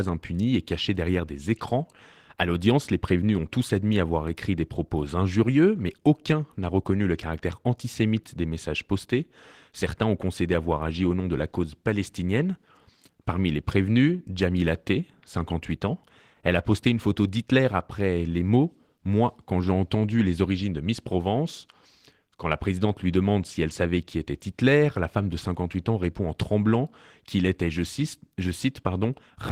impunis et cachés derrière des écrans. À l'audience, les prévenus ont tous admis avoir écrit des propos injurieux, mais aucun n'a reconnu le caractère antisémite des messages postés. Certains ont concédé avoir agi au nom de la cause palestinienne. Parmi les prévenus, Jamila T, 58 ans, elle a posté une photo d'Hitler après les mots Moi, quand j'ai entendu les origines de Miss Provence, quand la présidente lui demande si elle savait qui était Hitler, la femme de 58 ans répond en tremblant qu'il était, je cite, pardon,